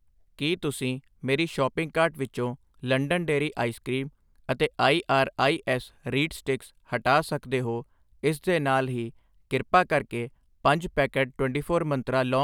ਕੀ ਤੁਸੀਂ ਮੇਰੀ shopping cart ਵਿੱਚੋਂ ਲੰਡਨ ਡੇਅਰੀ ਆਇਸ ਕਰੀਮ ਅਤੇ I R I S reed sticks ਹਟਾ ਸਕਦੇ ਹੋ ਇਸ ਦੇ ਨਾਲ ਹੀ ਕ੍ਰਿਪਾ ਕਰਕੇ ਪੰਜ ਪੈਕੇਟ 24 ਮੰਤਰਾ ਲੌਂਗ